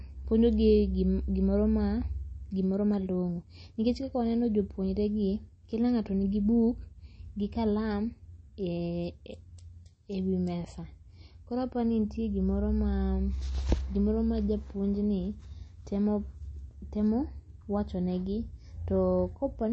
puonjo gi gimoro ma gimoro ma malongo. Nikech kaka waneno jopuonjre gi kila ngato ni gi bik gi kalam e wi mesa. Koro apani itie gimoro ma gimoro ma japuonj ni temo temo wachone gi. To kaponi